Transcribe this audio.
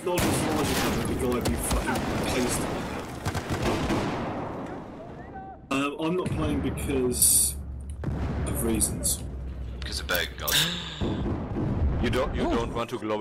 Nigel Farage had the guy be fucking placed. Uh, I'm not playing because of reasons. Because of Bergen You don't. You don't want to